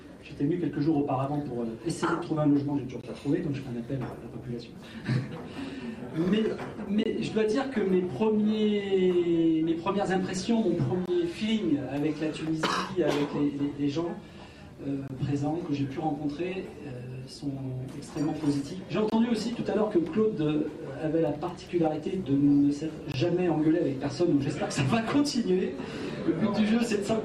J'étais venu quelques jours auparavant pour euh, essayer de trouver un logement, j'ai toujours pas trouvé, donc je fais un appel à la population. mais, je dois dire que mes, premières impressions, mon premier feeling avec la Tunisie, avec les, gens euh, présents que j'ai pu rencontrer, euh, sont extrêmement positifs. J'ai entendu aussi tout à l'heure que Claude avait la particularité de ne s'être jamais engueulé avec personne, donc j'espère que ça va continuer. Le but du jeu, c'est de s'engueuler